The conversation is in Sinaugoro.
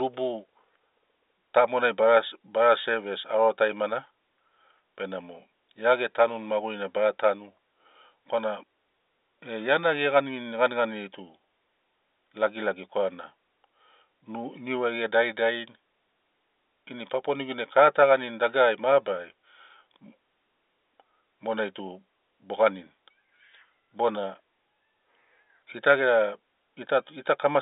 rubu ta monai bara se- bara sev es haroro tarimana, benamo ḡia ḡetanu maḡuri nai bara tanu korana ḡia na ḡeḡanirini ḡaniḡaniri tu lagilagi korana nu- niuai ḡedaridarini. Ini papua niuginiai kara taḡanini dagarari mabarari monai tu boḡanin bona ḡita ḡera ḡita tu- ḡita kamasi